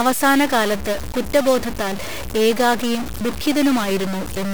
അവസാനകാലത്ത് കുറ്റബോധത്താൽ ഏകാകിയും ദുഃഖിതനുമായിരുന്നു